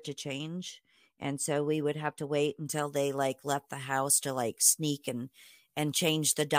to change. And so we would have to wait until they like left the house to like sneak and and change the